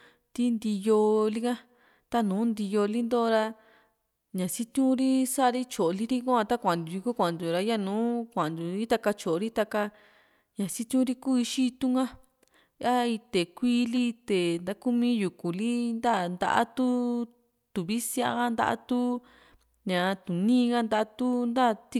nti´yoo ta´nuu nti´yoo li ntoora ña sitiuri sa´ri tyoliri hua ta kuantiu yuku kuantiu yanu kuantiu núú itaka tyori i´tka ñasitiuri ku ixi itu´ka a ite kuíí li ite ntakuu mi yuku li nta nta´a tuu tuvisia ka nta´a tu tuni´i ka ntaá tu nta